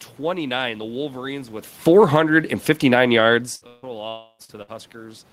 29. The Wolverines with 459 yards of total to the Huskers